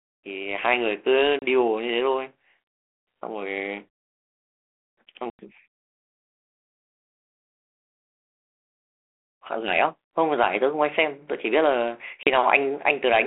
thì hai người cứ điều như thế thôi xong rồi xong hạ giải á không giải tớ không ai xem tớ chỉ biết là khi nào anh anh tớ đánh